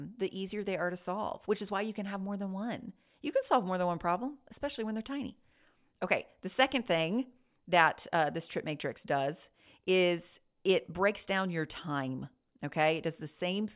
the easier they are to solve, which is why you can have more than one. You can solve more than one problem, especially when they're tiny. Okay, the second thing that uh, this trip matrix does is it breaks down your time. Okay, it does the same